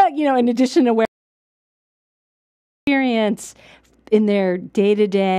you know, in addition to where experience in their day to